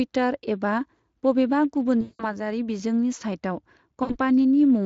Twitter एबा बबेबा गुबुन समाजारि बिजोंनि साइटआव कम्पानिनि मुं